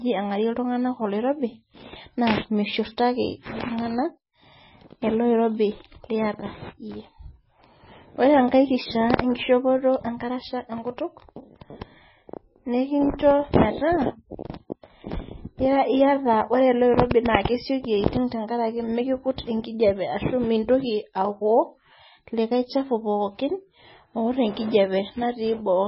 naji ang'arie iltung'anak oloirobi naa mishurtaki iltung'anak ele oirobi liyata iyie ore enkae kishia enkishopoto enkarasha enkutuk nekincho metaa ira ore ele oirobi naa kesioki aiting tenkaraki mikikut enkijape ashu mintoki aokoo likae chau pookin oota enkijape eboo